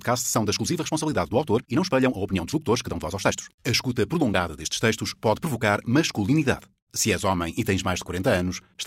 podcast são da exclusiva responsabilidade do autor e não espelham a opinião dos locutores que dão voz aos textos. A escuta prolongada destes textos pode provocar masculinidade. Se és homem e tens mais de 40 anos, está